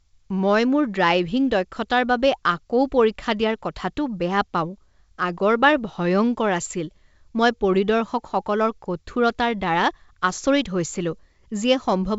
মই মোৰ ড্ৰাইভিং দক্ষতাৰ বাবে আকৌ পৰীক্ষা দিয়াৰ কথাটো বেয়া পাওঁ। আগৰবাৰ ভয়ংকৰ আছিল। মই পৰিদৰ্শকসকলৰ কঠোৰতাৰ দ্বাৰা আচৰিত হৈছিলো যিয়ে